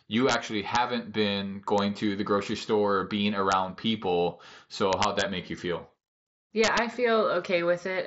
you actually haven't been going to the grocery store or being around people so how'd that make you feel yeah i feel okay with it